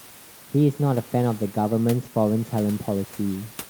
he is not a fan of the government's foreign talent policy